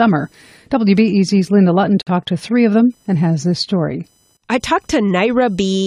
summer. WBEZ's Linda Lutton talked to three of them and has this story. I talked to Naira B,